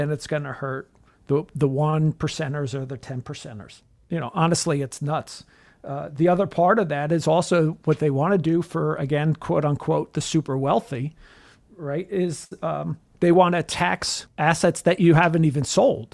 than it's gonna hurt the the one percenters or the ten percenters. You know, honestly, it's nuts. Uh, the other part of that is also what they want to do for again, quote unquote, the super wealthy, right? Is um, they want to tax assets that you haven't even sold.